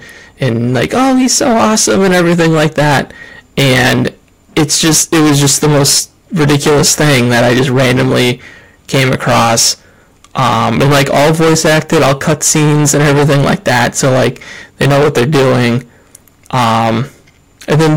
and like oh he's so awesome and everything like that and it's just it was just the most ridiculous thing that I just randomly came across um, and like all voice acted, all cut scenes and everything like that. So like they know what they're doing. Um, and then